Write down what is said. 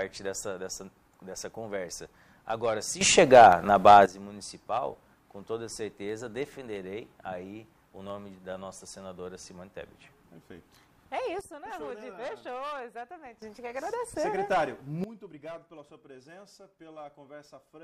parte dessa, dessa, dessa conversa. Agora, se chegar na base municipal, com toda certeza defenderei aí o nome da nossa senadora Simone Tebet. Perfeito. É isso, né, Fechou, Rudy? Né? Fechou, exatamente. A gente quer agradecer. Né? Secretário, né? muito obrigado pela sua presença, pela conversa